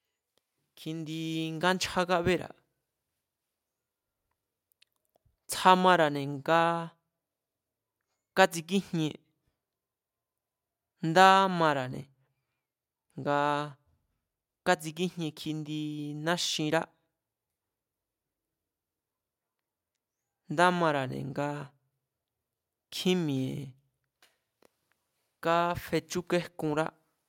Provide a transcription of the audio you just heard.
kjindi ngánchjá kábéra̱. Tsja mara̱ne̱ nga kátsikíjien ndá ámara̱ne̱, nga kátsikíjien kjindi náxinrá, ndá amara̱ne̱ nga kjín mi̱e̱ káfechúkejkunrá